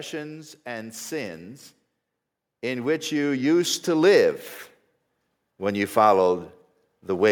and sins, in which you used to live when you followed the